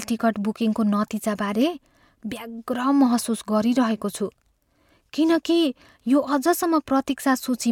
ticket बुकिङको नतिजाबारे व्यग्र महसुस गरिरहेको छु किनकि यो अझसम्म प्रतीक्षा सूचीमा